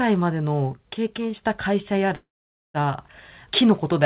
までの経験した会社やら木のことで